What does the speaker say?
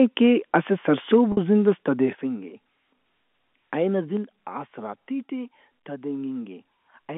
کہ اسہ سرسہبو زندئس تدیفنگہِ، اینا زند آسراتی ٹے تدینگنگہِ،